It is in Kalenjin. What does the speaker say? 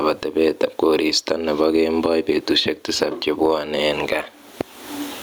atebet koristo nepo kemboi betusiek tisab chebwone en gaa